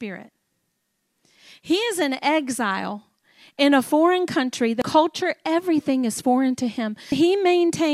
spirit. He is in exile in a foreign country. The culture, everything is foreign to him. he maintains